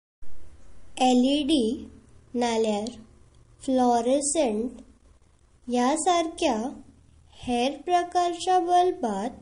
LED नलयर fluorescent ह्या सारक्या ह्येर प्रकरणचा